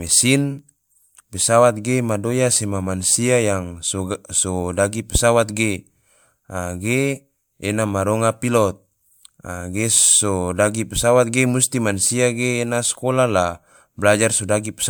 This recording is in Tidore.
mesin, pesawat ge ma doya sema mansia yang so dagi pesawat ge, ge ena ma ronga pilot, a ge so dagi pesawat ge musti mansia ge ena skola la blajar so dagi